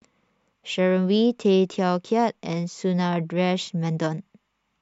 Sharon Wee Tay Teow Kiat and Sundaresh Menon